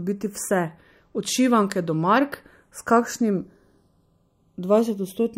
dobiti vse, od šivanke do mark s kakšnim dvajsetodstotnim